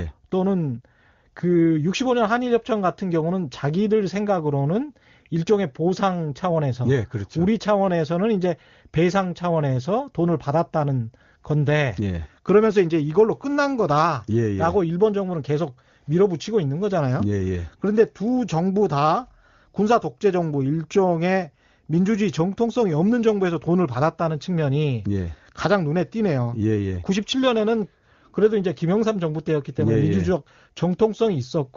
예. 또는 그 65년 한일협정 같은 경우는 자기들 생각으로는 일종의 보상 차원에서 예, 그렇죠. 우리 차원에서는 이제 배상 차원에서 돈을 받았다는 건데 예. 그러면서 이제 이걸로 끝난 예, 예. 거다라고 일본 정부는 계속 밀어붙이고 있는 거잖아요. 예, 그런데 두 정부 다 군사 독재 정부 일종의 민주주의 정통성이 없는 정부에서 돈을 받았다는 측면이 예. 가장 눈에 띄네요. 예예. 97년에는 예. 그래도 이제 김영삼 정부 때였기 때문에 예예. 민주주의적 정통성이 있었고